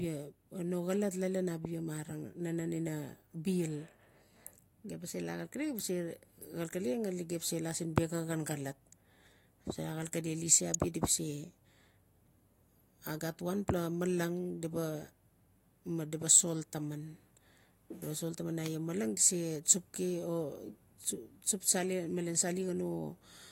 abia o no xolot lalon abia mara nanan ina mara bil gem ba se la xalkale gem ba se xalkale nagali gem ba se la sin biaxa xhan xolot ba se la xalkale lisi abia di se a gat wanpela malang di ba di ba sol taman di na sol taman aia malang di se tsupk o tsup sali xhano